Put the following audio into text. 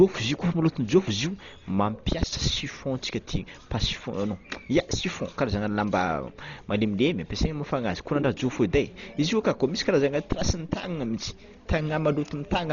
jôfo izy io maloton'ny jôfo izy io mampiasa chiffon antsika ty passe ia chiffon karazagna lamba malemilemy ampiasaigny hamafana azy ko nagna jôfo edy e, zio ka koa misy karazagna trasin'ny tangnagna tangagnanao maloto mitagna